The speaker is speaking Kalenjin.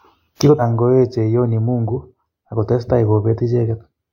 Kikotangoe cheiyoni Mungu akotes tai kobeet icheget